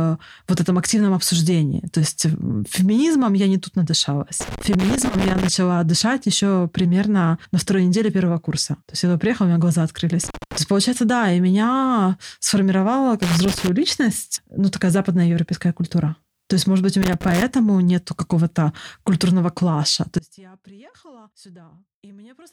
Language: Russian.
вот этом активном обсуждении. То есть э, феминизмом я не тут надышалась. Феминизмом я начала дышать еще примерно на второй неделе первого курса. То есть я приехала, у меня глаза открылись. То есть, получается, да, и меня сформировала как взрослую личность, ну, такая западная европейская культура. То есть, может быть, у меня поэтому нету какого-то культурного клаша. То просто